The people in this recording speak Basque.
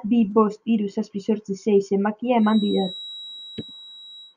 bi bost hiru zazpi zortzi sei zenbakia eman didate.